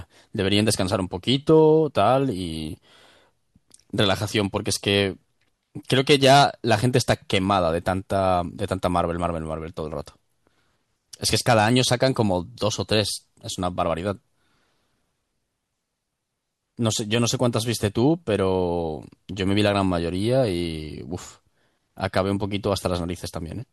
Deberían descansar un poquito, tal, y relajación, porque es que creo que ya la gente está quemada de tanta, de tanta Marvel, Marvel, Marvel todo el rato. Es que es cada año sacan como dos o tres, es una barbaridad. No sé, yo no sé cuántas viste tú, pero yo me vi la gran mayoría y, uff, acabé un poquito hasta las narices también, ¿eh?